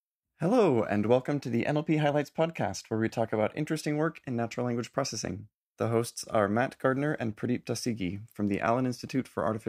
Hello, and welcome to the NLP Highlights podcast, where we talk about interesting work in natural language processing. The hosts are Matt Gardner and Pradeep Dasigi from the Allen Institute for Artificial